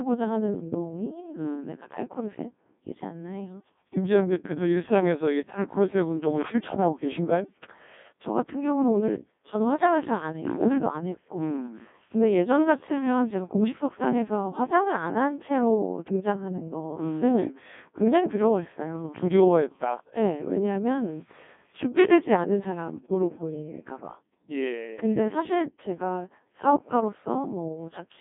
하는 운동이 음. 네, 탈코르셋이지 않나 해요. 김지영 대표도 일상에서 이 탈코르셋 운동을 실천하고 계신가요? 저 같은 경우는 오늘 저는 화장을 잘 안 해요. 오늘도 안 했고. 음. 근데 예전 같으면 제가 공식석상에서 화장을 안 한 채로 등장하는 것을 음. 굉장히 두려워했어요. 두려워했다. 네, 왜냐하면 준비되지 않은 사람으로 보일까봐. 예. 근데 사실 제가 사업가로서 뭐 잡지